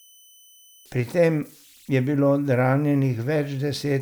Pri tem je bilo ranjenih več deset